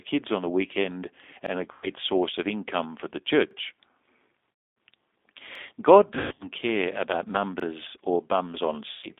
kids on the weekend and a great source of income for the church. God doesn't care about numbers or bums on seats.